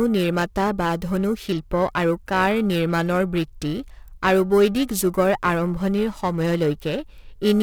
নিৰ্মাতা বা ধনু শিল্প আৰু কাঁড় নিৰ্মাণৰ বৃত্তি আৰু বৈদিক যুগৰ আৰম্ভণিৰ সময়লৈকে ই